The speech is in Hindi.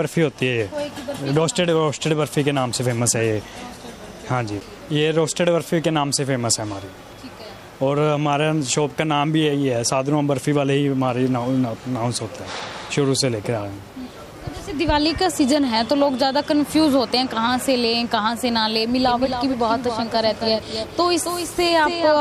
बर्फ़ी होती है ये रोस्टेड रोस्टेड बर्फ़ी के नाम से फेमस है ये हाँ जी ये रोस्टेड बर्फ़ी के नाम से फेमस है हमारी और हमारे शॉप का नाम भी यही है साधुराम बर्फ़ी वाले ही हमारे अनाउंस होता है शुरू से लेकर आ रहे हैं तो जैसे दिवाली का सीज़न है तो लोग ज़्यादा कंफ्यूज होते हैं कहाँ से लें कहाँ से ना लें मिलावट की भी बहुत आशंका रहती है तो इससे आप